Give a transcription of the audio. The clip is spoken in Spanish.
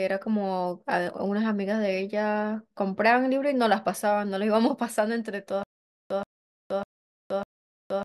era como a- unas amigas de ella compraban el libro y no las pasaban, no las íbamos pasando entre todas.